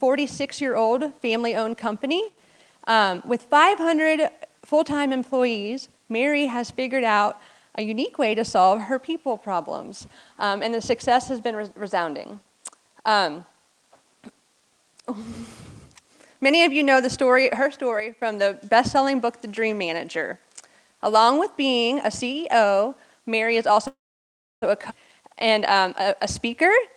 46 year old family owned company. Um, with 500 full time employees, Mary has figured out a unique way to solve her people problems, um, and the success has been resounding. Um, Many of you know the story, her story from the best-selling book, The Dream Manager. Along with being a CEO, Mary is also a and um, a, a, speaker